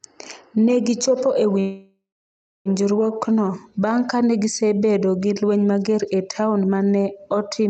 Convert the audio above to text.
Ne gichopo e winjruokno bang’ ka ne gisebedo gi lweny mager e taon ma ne otime